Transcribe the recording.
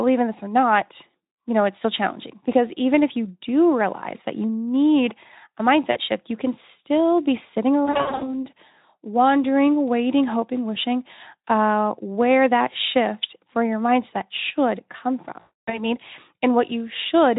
believe in this or not, you know, it's still challenging because even if you do realize that you need a mindset shift, you can still be sitting around, wandering, waiting, hoping, wishing uh, where that shift for your mindset should come from. mean? And what you should